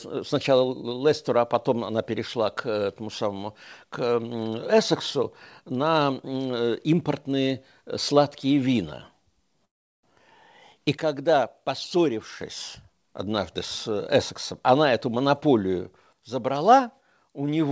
э, сначала Лестера, а потом она перешла к э, этому самому к Эссексу на импортные сладкие вина. И когда, поссорившись однажды с Эссексом, она эту монополию забрала у него,